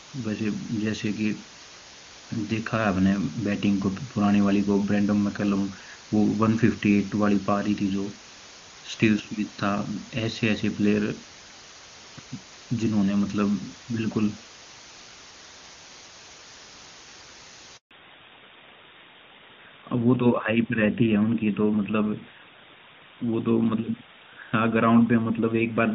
वैसे जैसे कि देखा है अपने बैटिंग को पुराने वाली को ब्रेंडन मैकलम वो 158 वाली पारी थी जो स्टीव स्मिथ था ऐसे ऐसे प्लेयर जिन्होंने मतलब बिल्कुल अब वो तो हाइप रहती है उनकी तो मतलब वो तो मतलब हाँ ग्राउंड पे मतलब एक बार